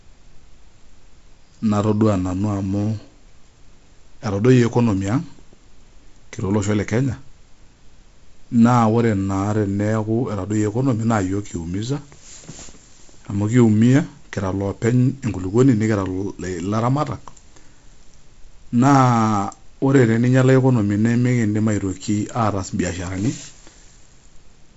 natodua nanu amuu etodoiye ekonomi aang' te losho le Kenya naa kore naa teneaku etodoiye ekonomi naa yook eumisa, amu kiumia kira loopeny enkuluponi nikiramitie laramatak, na ore teneinyala ekonomi nemeidim aitoki ataas mbiasharani